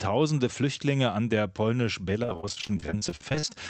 tausende Flüchtlinge an der polnisch-belarussischen Grenze fest.